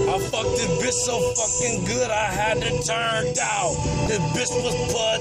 I fucked this bitch so fucking good, I had to turn down. This bitch was